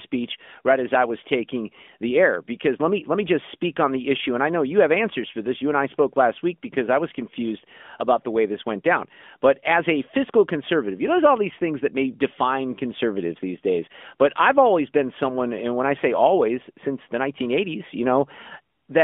speech right as I was taking the air because let me let me just speak on the issue. And I know you have answers for this. You and I spoke last week because I was confused about the way this went down. But as a fiscal conservative, you know, there's all these things that may define conservatives these days. But I've always been someone, and when I say always, since the 1980s, you know, that